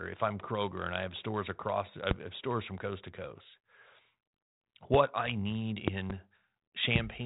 if I'm Kroger and I have stores across, I have stores from coast to coast, what I need in Champaign,